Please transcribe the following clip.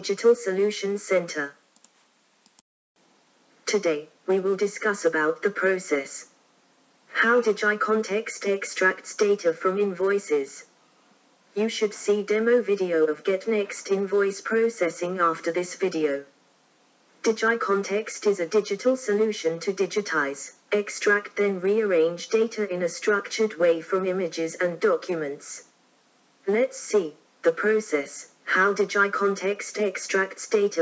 digital solution center. Today, we will discuss about the process. How DigiContext extracts data from invoices. You should see demo video of GetNext invoice processing after this video. DigiContext is a digital solution to digitize, extract then rearrange data in a structured way from images and documents. Let's see the process. How DigiContext extracts data